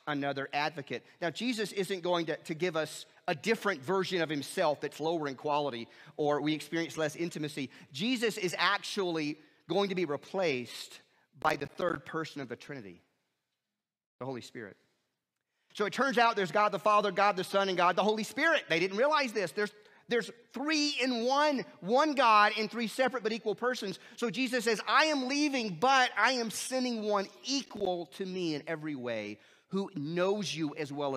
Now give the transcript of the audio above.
another advocate. Now, Jesus isn't going to, to give us a different version of himself that's lower in quality or we experience less intimacy. Jesus is actually going to be replaced by the third person of the Trinity, the Holy Spirit. So it turns out there's God the Father, God the Son, and God the Holy Spirit. They didn't realize this. There's there's three in one, one God in three separate but equal persons. So Jesus says, I am leaving, but I am sending one equal to me in every way who knows you as well